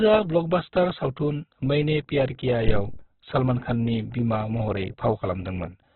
blockbuster सावथुन मैंने प्यार कियाआव सलमान खाननि बिमा महरै फाव खालामदोंमोन